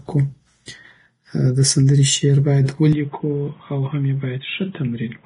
کړو د سندری شعر باید ولیکو او هم یی بایدی ښه تمرین